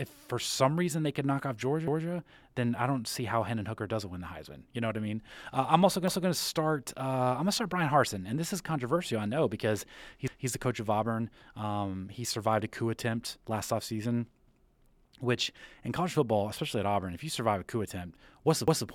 if for some reason they could knock off Georgia, then I don't see how Hendon Hooker doesn't win the Heisman. You know what I mean? Uh, I'm also going to start. Uh, I'm going to start Bryan Harsin, and this is controversial, I know, because he's the coach of Auburn. Um, he survived a coup attempt last offseason which in college football, especially at Auburn, if you survive a coup attempt, what's the